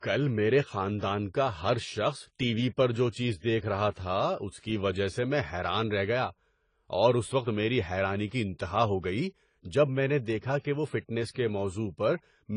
کل میرے خاندان کا ہر شخص ٹی وی پر جو چیز دیکھ رہا تھا، اس کی وجہ سے میں حیران رہ گیا اور اس وقت میری حیرانی کی انتہا ہو گئی جب میں نے دیکھا کہ وہ فٹنس کے موضوع پر